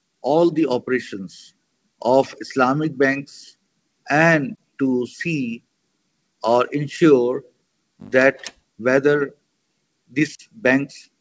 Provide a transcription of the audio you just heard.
all the operations of Islamic banks and to see or ensure that whether these banks